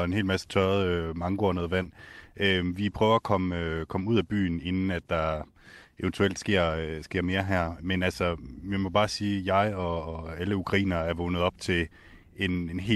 en hel masse tørrede øh, mango og noget vand. Øh, vi prøver at komme, øh, komme ud af byen, inden at der eventuelt sker, øh, sker mere her. Men altså, jeg må bare sige, at jeg og, og alle ukrainer er vågnet op til en, en helt